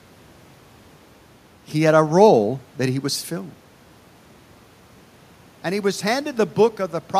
He had a role that he was filling. And he was handed the book of the